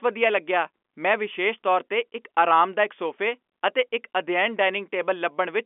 ਵਧੀਆ ਲੱਗਿਆ! ਮੈਂ ਵਿਸ਼ੇਸ਼ ਤੌਰ 'ਤੇ ਇੱਕ ਅਰਾਮਦਾਇਕ ਸੋਫੇ ਅਤੇ ਇੱਕ ਅਧਿਐਨ ਡਾਇਨਿੰਗ ਟੇਬਲ ਲੱਭਣ ਵਿੱਚ